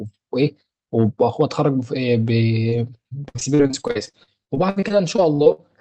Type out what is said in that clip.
وايه وأخو اتخرج بف... إيه، ب... باكسبيرينس كويسه وبعد كده ان شاء الله